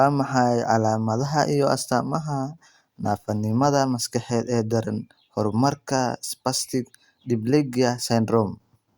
maxay calaamadaha iyo astaamaha naafanimada maskaxeed ee daran horumarka spastic diplegia syndrome?